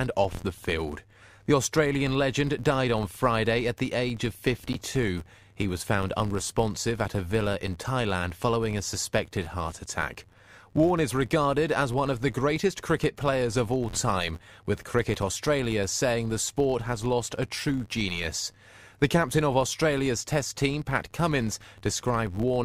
off the field. The Australian legend died on Friday at the age of 52. He was found unresponsive at a villa in Thailand following a suspected heart attack. Warne is regarded as one of the greatest cricket players of all time, with Cricket Australia saying the sport has lost a true genius. The captain of Australia's Test team, Pat Cummins, described Warne